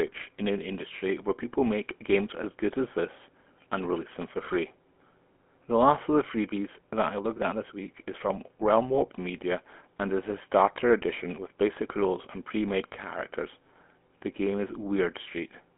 rich in an industry where people make games as good as this and release them for free. The last of the freebies that I looked at this week is from Realm Warp Media and is a starter edition with basic rules and pre made characters. The game is Weird Street.